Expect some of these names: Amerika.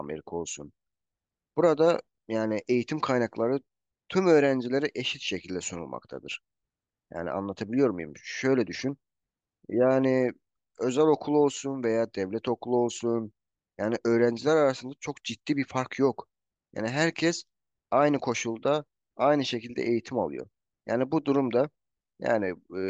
Amerika olsun. Burada yani eğitim kaynakları tüm öğrencilere eşit şekilde sunulmaktadır. Yani anlatabiliyor muyum? Şöyle düşün. Yani özel okul olsun veya devlet okulu olsun. Yani öğrenciler arasında çok ciddi bir fark yok. Yani herkes aynı koşulda, aynı şekilde eğitim alıyor. Yani bu durumda yani e,